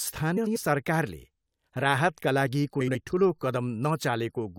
स्थानीय सरकारले राहतका लागि कुनै ठुलो कदम नचालेको